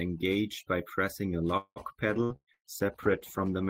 engaged by pressing a lock pedal separate from the